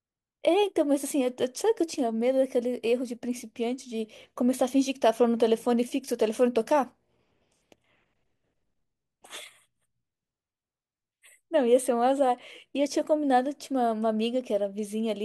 É, então, mas assim, eu, eu, sabe que eu tinha medo daquele erro de principiante de começar a fingir que tá falando no telefone fixo, o telefone tocar? Não, ia ser um azar. E eu tinha combinado, tinha uma, uma amiga que era vizinha ali,